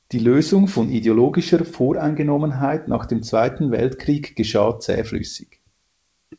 Die Lösung von ideologischer Voreingenommenheit nach dem Zweiten Weltkrieg geschah zähflüssig.